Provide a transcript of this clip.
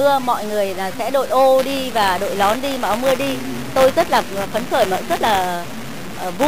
mưa mọi người là sẽ đội ô đi và đội lón đi mà áo mưa đi tôi rất là phấn khởi mà rất là